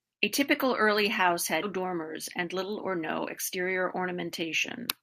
A typical early house had dormers and little or no exterior ornamentation.